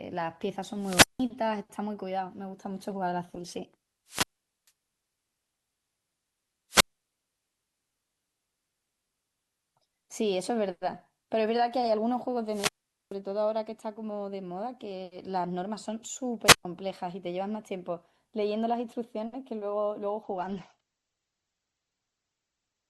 las piezas son bonitas, está muy cuidado. Me gusta mucho jugar al azul, sí. Sí, eso es verdad. Pero es verdad que hay algunos juegos de sobre todo ahora que está como de moda, que las normas son súper complejas y te llevas más tiempo leyendo las instrucciones que luego, luego jugando.